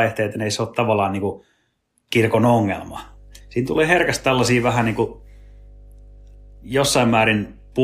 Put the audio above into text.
päihteitä, niin ei se ole tavallaan niin kuin kirkon ongelma. Siinä tulee herkästi tällaisia vähän niin kuin jossain määrin